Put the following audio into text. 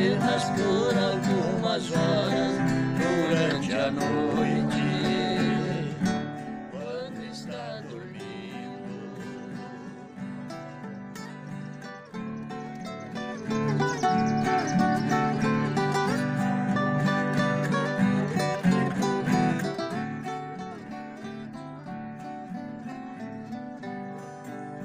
apenas por algumas horas durante a noite.